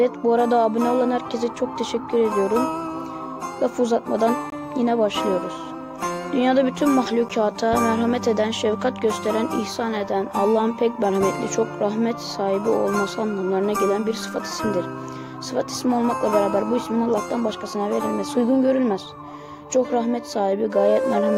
Evet bu arada abone olan herkese çok teşekkür ediyorum. Lafı uzatmadan yine başlıyoruz. Dünyada bütün mahlukata merhamet eden, şefkat gösteren, ihsan eden, Allah'ın pek merhametli, çok rahmet sahibi olması anlamlarına gelen bir sıfat isimdir. Sıfat ismi olmakla beraber bu ismin Allah'tan başkasına verilmesi uygun görülmez çok rahmet sahibi, gayet merhametli